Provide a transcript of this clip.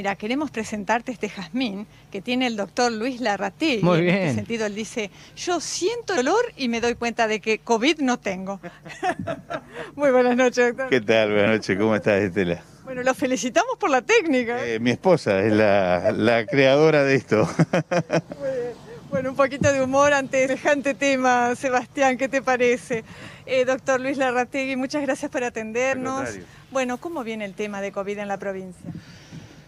Mira, queremos presentarte este jazmín que tiene el doctor Luis Larratí. Muy bien. En este sentido, él dice, yo siento olor y me doy cuenta de que COVID no tengo. Muy buenas noches, doctor. ¿Qué tal? Buenas noches. ¿Cómo estás, Estela? Bueno, los felicitamos por la técnica. Eh, mi esposa es la, creadora de esto. Bueno, un poquito de humor ante semejante tema, Sebastián, ¿qué te parece? Eh, doctor Luis Larrategui, muchas gracias por atendernos. Bueno, ¿cómo viene el tema de COVID en la provincia?